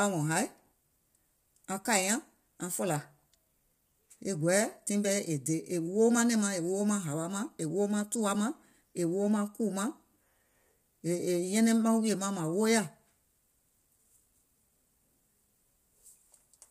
wɔ̀ŋ haì, aŋ kȧì nyaŋ aŋ fòlȧ, e gɔɛɛ̀ è dè è woo manɛ̀ŋ maŋ, è woo maŋ hàwa mȧŋ, è woo maŋ tùwa mȧŋ, è woo maŋ kùù maŋ, è è è nyɛnɛŋ maŋ wùìyè maŋ màŋ wooyà.